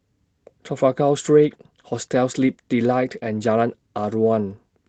Trafalgar Street Hostel Sleep Delight and Jalan Aruan